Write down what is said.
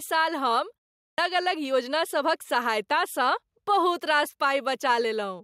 साल हम अलग अलग योजना सभक सहायतासँ बहुत रास पाइ बचा लेलहुँ।